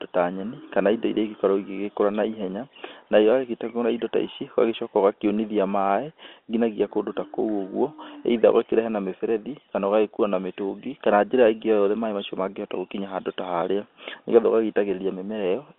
indo ta nyeni kana indo iria ingĩkorwo igĩgĩkũra na ihenya nayo wagĩtegũra indo ta ici ũgagĩcoka ũgakiunithia maĩ nginya gia kũndũ ta kũu ũguo either ũgakĩrehe na mĩberethi, kana ũgagĩkua na mĩtũngi kana njĩra ĩngĩ o yothe maĩ macio mangĩhota gũkinya handũ ta harĩa nĩgetha ũgagĩitagĩrĩria mĩmera ĩyo,